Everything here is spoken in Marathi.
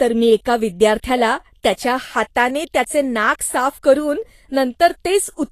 तर मी एका विद्यार्थ्याला त्याच्या हाताने त्याचे नाक साफ करून नंतर तेच